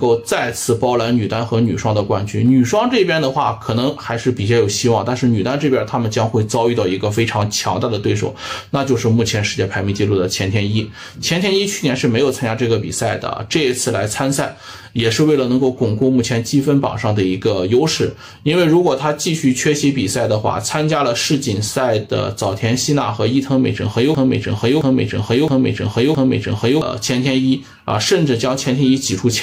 够再次包揽女单和女双的冠军。女双这边的话，可能还是比较有希望，但是女单这边他们将会遭遇到一个非常强大的对手，那就是目前世界排名记录的前田一。前田一去年是没有参加这个比赛的，这一次来参赛也是为了能够巩固目前积分榜上的一个优势。因为如果他继续缺席比赛的话，参加了世锦赛的早田希娜。和伊藤美诚很有呃钱天一啊，甚至将钱天一挤出前